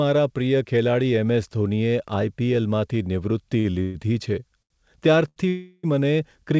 મારા પ્રિય ખેલાડી એમ.એસ. ધોનીએ આઈ.પી.એલ.માંથી નિવૃત્તિ લીધી છે, ત્યારથી મને